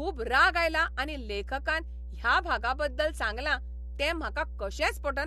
खूब राग आयला आनी लेखकान ह्या भागा बद्दल सांगलां तें म्हाका कशेंच पटना.